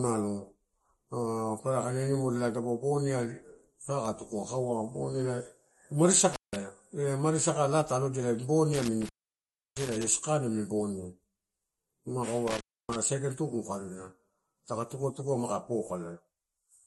nalo paparataim elai bomnia saka tukua hakau elai mari saka, eh a mari saka laa ta allodia boni sakanna naming boni. Ma kaua sakai tuku kai aloina, taka tukuatukua, ma kai poka la.